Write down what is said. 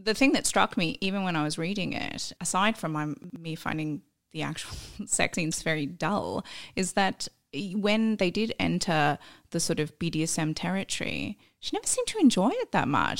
the thing that struck me, even when I was reading it, aside from my, me finding the actual sex scenes very dull, is that when they did enter the sort of BDSM territory, she never seemed to enjoy it that much.